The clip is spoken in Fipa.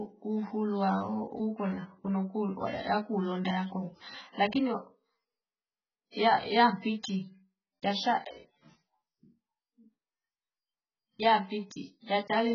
kuhuluwao ukola uno koo waya yakulonda yakwe lakini ya- yampiti yasha yapiti yatali